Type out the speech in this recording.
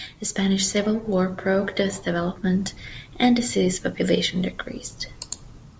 The Spanish Civil War broke this development, and the city's population decreased.